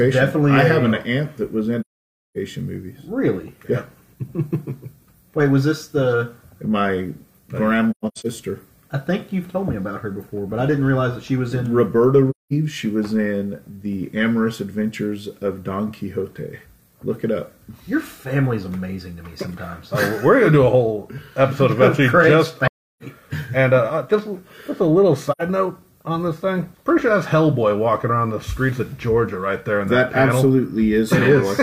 That's definitely. I a, have an aunt that was in exploitation movies. Really? Yeah. Wait, was this the my grandma's sister. I think you've told me about her before, but I didn't realize that she was in Roberta Reeves. She was in the Amorous Adventures of Don Quixote. Look it up. Your family's amazing to me sometimes. we're gonna do a whole episode eventually just family. on. And uh, uh, just just a little side note on this thing. Pretty sure that's Hellboy walking around the streets of Georgia right there. In that, that panel. absolutely is It is.